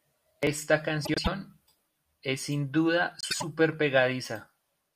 Esta canción es sin duda súper pegadiza"".